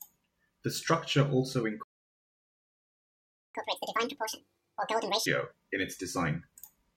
The structure also incorporates the Divine Proportion, or Golden Ratio, in its design.